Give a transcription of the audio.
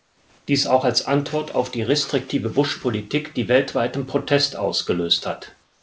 Dies auch als Antwort auf die restriktive Bush-Politik, die weltweiten Protest ausgelöst hat.